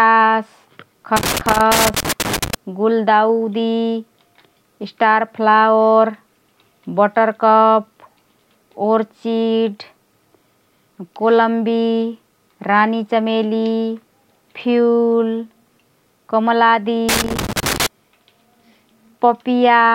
पिट्टास, खसखस, गुलदाउदी, स्टारफ्लावर, बटरकप, ओरचिड, कोलम्बिन, रानीचमेली, फ्यूल, कमलादि, पापीया